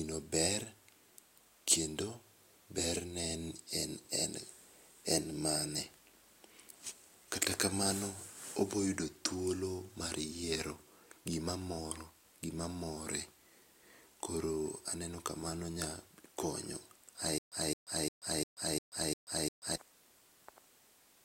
ggino bero kendo ber ne en mane. Kata kamano obiro yudo thuolo mar yiero gi ma moro gi ma more koro aneno ka mano nyalo konyo ahinya.